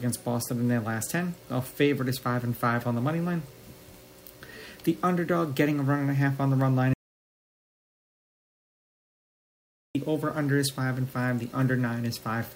against Boston in their last 10. A favorite is 5 and 5 on the money line. The underdog getting a run and a half on the run line The over/under is five and five. The under nine is five